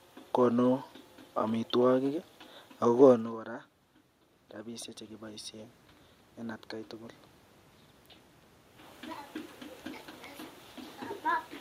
konu amitwogik ako konu korak rabishiek che kiboishien en atkai tugul